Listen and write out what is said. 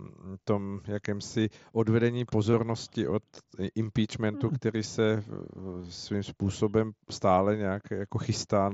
tom jakémsi odvedení pozornosti od impeachmentu, mhm. který se svým způsobem stále nějak jako chystá